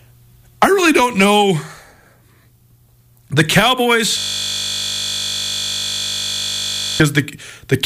I really don't know the Cowboys, because the the